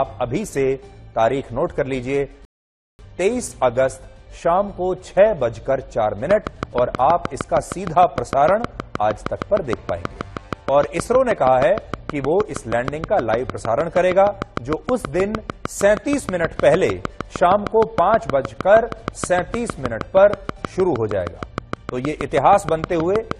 आप अभी से तारीख नोट कर लीजिए 23 अगस्त शाम को छह बजकर चार मिनट और आप इसका सीधा प्रसारण आज तक पर देख पाएंगे और इसरो ने कहा है कि वो इस लैंडिंग का लाइव प्रसारण करेगा जो उस दिन 37 मिनट पहले शाम को पांच बजकर सैतीस मिनट पर शुरू हो जाएगा तो ये इतिहास बनते हुए